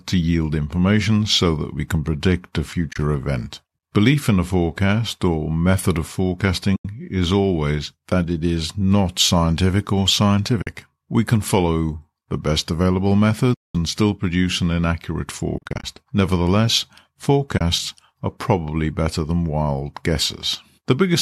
to yield information so that we can predict a future event. Belief in a forecast or method of forecasting is always that it is not scientific or scientific. We can follow the best available methods and still produce an inaccurate forecast. Nevertheless, forecasts are probably better than wild guesses. The biggest